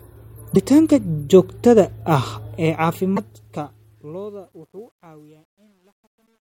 Baaritaanka joogtada ah ee caafimaadka lo'da wuxuu caawiyaa in la xakameeyo